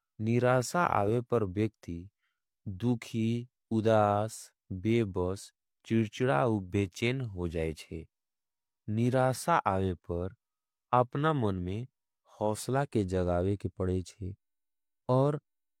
निराशा आवेपर बेक ती दूखी, उदास, बेबास, चिरचडा अवव बेचेन हो जायें छे निराशा आवेपर अपना मन में होसला के जगावेके पड़े चे और